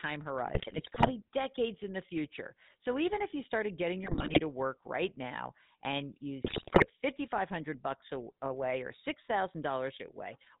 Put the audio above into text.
time horizon, it's probably decades in the future. So even if you started getting your money to work right now and you put 5500 bucks away or $6,000 away,